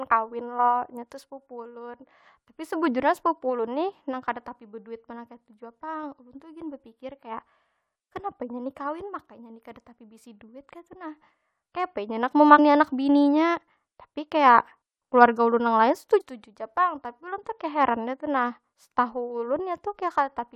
kawin lo, nya tu sepupu ulun. Tapi sebujurnya sepupu ulun ni nang kada tapi beduit banar kaytu jua pang. Ulun gin bepikir, kenapa inya ni kawin? Maka inya ni kada tapi beisi duit kaytu nah. Kayapa inya ni handak memakani anak bininya? Tapi kaya, keluarga ulun yang lain setuju- setuju ja pang. Tapi, ulun tu kaya heran ja kaytu nah. Setahu ulun inya tu kaya kada tapi